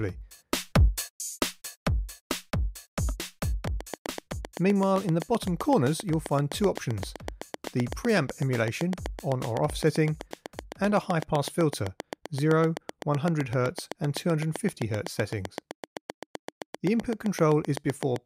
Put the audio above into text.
Meanwhile, in the bottom corners you'll find two options, the preamp emulation on or off setting, and a high pass filter, 0, 100Hz and 250Hz settings. The input control is before